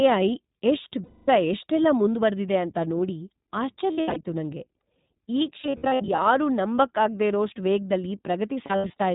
AI. ಎಷ್ಟ್ ಎಷ್ಟೆಲ್ಲ ಮುಂದ್ವರ್ದಿದೆ ಅಂತ ನೋಡಿ ಆಶ್ಚರ್ಯ ಆಯ್ತು ನಂಗೆ! ಈ ಕ್ಷೇತ್ರ ಯಾರೂ ನಂಬಕ್ಕಾಗ್ದೇರೋಷ್ಟ್ ವೇಗ್‌ದಲ್ಲಿ‌ ಪ್ರಗತಿ ಸಾಧಿಸ್ತಾ